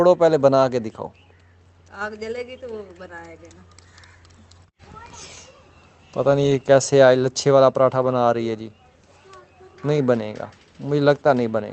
छोड़ो पहले बना के दिखाओ आग जलेगी तो वो बनाएगा ना पता नहीं कैसे आए लच्छे वाला पराठा बना रही है जी नहीं बनेगा मुझे लगता नहीं बनेगा